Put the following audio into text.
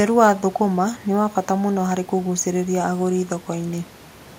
Ũtheru wa thũkũma nĩ wabata mũno harĩ kũgucĩrĩria agũri thoko-inĩ.